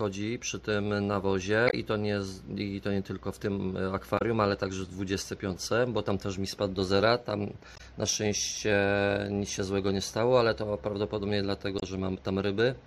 schodzi przy tym nawozie i to, nie, i to nie tylko w tym akwarium, ale także w 25, bo tam też mi spadł do zera. Tam na szczęście nic się złego nie stało, ale to prawdopodobnie dlatego, że mam tam ryby.